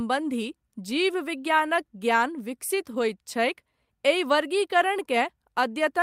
सम्बन्धी, जीव विज्ञानक ज्ञान विकसित होइत छैक, एहि वर्गीकरणकेँ अद्यतन